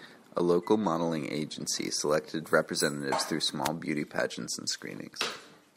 A local modelling agency selected representatives through small beauty pageants and screenings.